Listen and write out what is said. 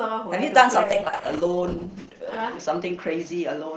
have you done something like alone uh something crazy alone